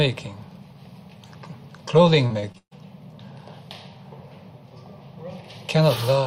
dressmaking, clothing making, cannot lie